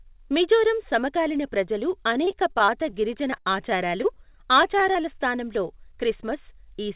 మిజోరం సమకాలీన ప్రజలు అనేక పాత గిరిజన ఆచారాలు, ఆచారాల స్థానంలో క్రిస్మస్,